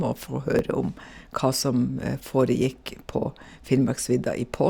Og få høre om hva som foregikk på Finnmarksvidda i